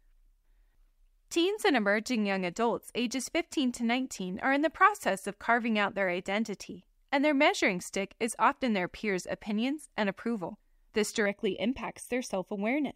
Teens and emerging young adults ages 15 to 19 are in the process of carving out their identity, and their measuring stick is often their peers' opinions and approval. This directly impacts their self awareness.